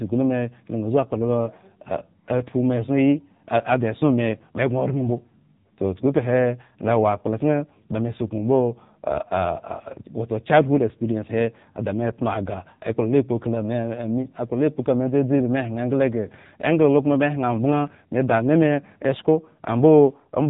gu. lame. yla ŋha ŋha anzu akpla lo a atpu meeson ayi, a-ada eson me. me egŋ oraŋ mbo toh. Chukuekahe lo awo akplacheken. ba me. suknu. mbo childhood expience hi da me etna agah ekpla l kpo kala me ame hyen. engla ghre. enla lo koma me. Hyen anvaŋ me di anime eshko ambo omba